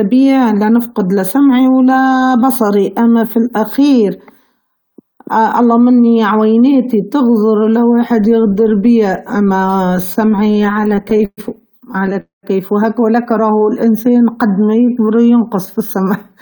بيا لا نفقد لا سمعي ولا بصري أما في الأخير الله مني عويناتي تغزر لو واحد يغدر بيا أما سمعي على كيفه على كيفه هاكو لاكو رهو الإنسان قد ما يكبر ينقص في السمع